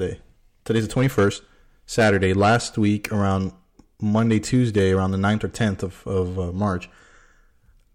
today? Today's the 21st, Saturday. Last week around Monday, Tuesday, around the 9th or 10th of, of uh, March